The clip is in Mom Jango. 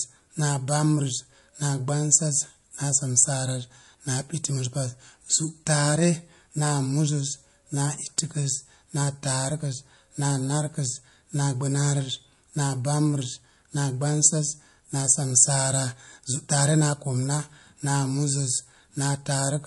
naa bambrəzm naa gbansaz, naa samsaaraz, naa piti muzə paz, zu'taare. Naa muzəz, naa ittəkəz, naa taarukəz, naa narkəz, naa gbonaaraʒ, naa bambrəz, naa gbansaz, naa samsaaraz, zu taare naa komna, naa muzəz, naa taarəakaz,